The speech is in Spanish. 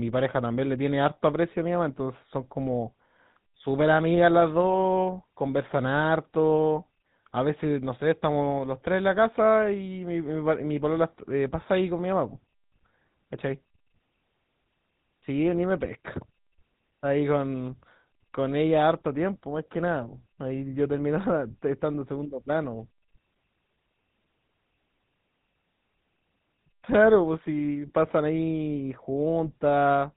pareja también le tiene harto aprecio a mi mamá, entonces son como súper amigas las dos, conversan harto. A veces, no sé, estamos los tres en la casa y mi, mi, pa- mi polola est- eh, pasa ahí con mi mamá, po, ¿cachai? Sí, ni me pesca. ahí con, con ella harto tiempo, más que nada. po. Ahí yo terminaba estando en segundo plano. po. Claro, pues si pasan ahí juntas.